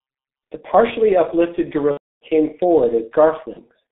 The partially uplifted gorillas come forward as Garthlings